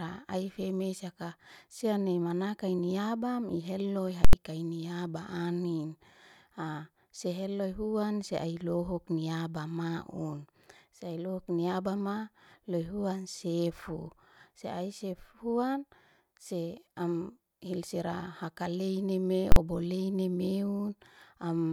rea aife mesaka se ani manakai niabam ni heloy hakai niaba anin. Se heloy huan se ai lohok niabamaun. Se ai lohok niabamaun loyhuan sefu. Se aisefuan se am hil sera hakalei ni me oboleimeun am